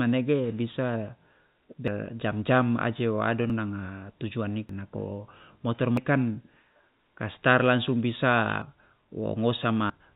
manege bisa berjam jam aje o adono nanga tujuan ika, nako motor mane kan ka star langsung bisa wo ngosa ma